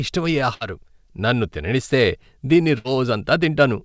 ఇష్టమయ్యే ఆహారం, నన్ను తిననిస్తే, దీన్ని రోజంతా తింటాను.